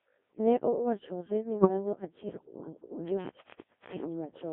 Ne owachore ni mano achiel kuom kwonde machon.